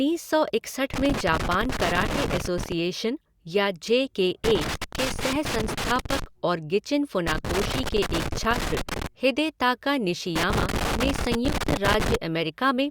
सौ इकसठ में जापान कराटे एसोसिएशन या जे के ए के सह संस्थापक और गिचिन फुनाकोशी के एक छात्र हिदेताका निशियामा ने संयुक्त राज्य अमेरिका में